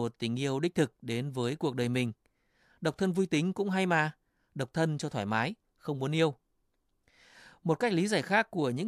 một tình yêu đích thực đến với cuộc đời mình. Độc thân vui tính cũng hay mà, độc thân cho thoải mái, không muốn yêu. Một cách lý giải khác của những